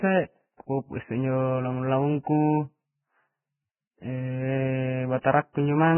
isse, ku pupuk isse injo lamung-lamungku batara ku injo mange